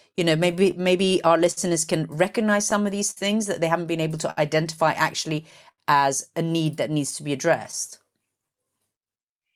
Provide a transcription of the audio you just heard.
you know, maybe maybe our listeners can recognize some of these things that they haven't been able to identify actually as a need that needs to be addressed.